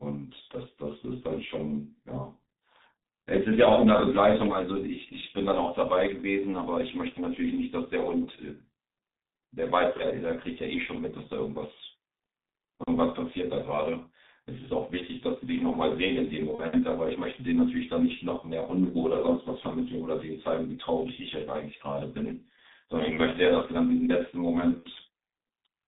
Und das, das ist dann schon, ja. Es ist ja auch in der Begleitung, also ich, ich bin dann auch dabei gewesen, aber ich möchte natürlich nicht, dass der Hund, äh, der weiß ja, der kriegt ja eh schon mit, dass da irgendwas was passiert da gerade. Es ist auch wichtig, dass sie dich nochmal sehen in dem Moment, aber ich möchte denen natürlich dann nicht noch mehr Unruhe oder sonst was vermitteln oder denen zeigen, wie traurig ich jetzt eigentlich gerade bin, sondern ich möchte ja, dass sie dann diesen letzten Moment,